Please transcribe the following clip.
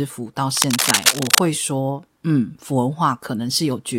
腐到现在，我会说，嗯，腐文化可能是有崛